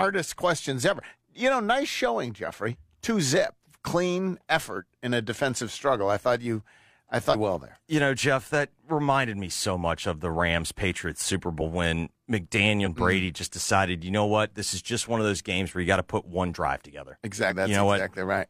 hardest questions ever. You know, nice showing, Jeffrey. Two zip, clean effort in a defensive struggle. I thought you. I thought well there. You know, Geoff, that reminded me so much of the Rams Patriots Super Bowl when McDaniels and mm. Brady mm. just decided, you know what, this is just one of those games where you got to put one drive together. Exactly. That's you know exactly what? right.